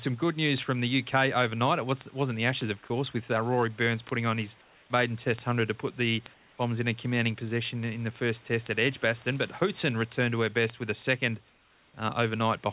some good news from the UK overnight. It was, not the Ashes, of course, with uh, Rory Burns putting on his maiden Test 100 to put the Poms in a commanding position in the first Test at Edgbaston. But Houtzen returned to her best with a second uh, overnight behind